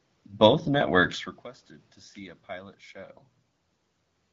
Both networks requested to see a pilot show.